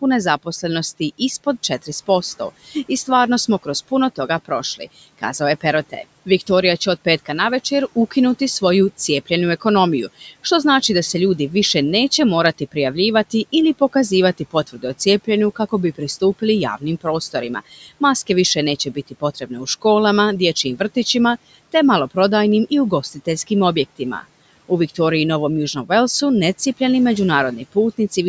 nezaposlenosti ispod 40%. Isto stvarno smo kroz puno toga prošli, kazao je Perote. Viktorija će od petka na večer ukinuti svoju cijepljenu ekonomiju, što znači da se ljudi više neće morati prijavljivati ili pokazivati potvrde o cijepljenju kako bi pristupili javnim prostorima. Maske više neće biti potrebne u školama, dječjim vrtićima, te maloprodajnim i ugostiteljskim objektima. U Viktoriji i Novom Južnom Velsu necijepljeni međunarodni putnici